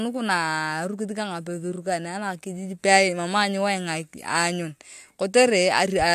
naaaa arukit ka ngapethur kane anakijij mam ayong nyiwayinga aanyan